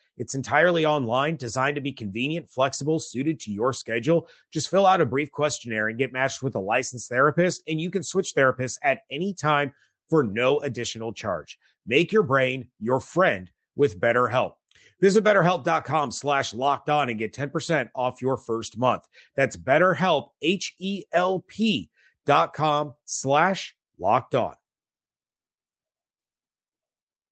It's entirely online, designed to be convenient, flexible, suited to your schedule. Just fill out a brief questionnaire and get matched with a licensed therapist, and you can switch therapists at any time for no additional charge. Make your brain your friend with BetterHelp. Visit betterhelp.com slash locked on and get 10% off your first month. That's betterhelp, H E L P dot com slash locked on.